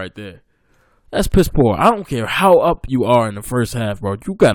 right there. That's piss poor. I don't care how up you are in the first half, bro. You gotta